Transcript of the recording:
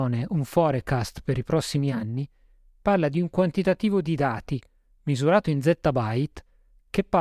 un forecast per i prossimi anni, parla di un quantitativo di dati, misurato in zettabyte, che